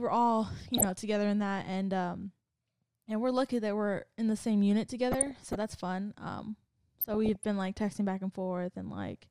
were all you know together in that, and um, and we're lucky that we're in the same unit together. So that's fun. Um, so we've been like texting back and forth, and like